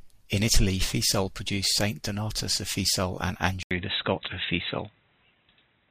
In Italy, Fiesole produced Saint Donatus of Fiesole and Andrew the Scot of Fiesole.